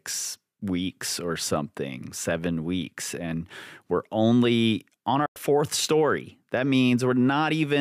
weeks or something, seven weeks. And we're only on our fourth story. That means we're not even